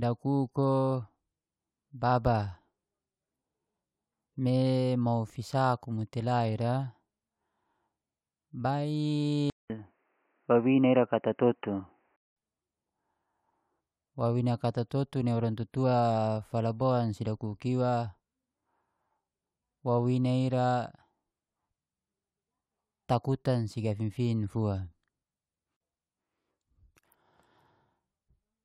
Dakuk o baba, me mau fisa kumu tela ira bail wawina ira katoto. Wawina katoto ni orang tatua falabon si dakuk iwa, wawina ira takutan si gafifin fua.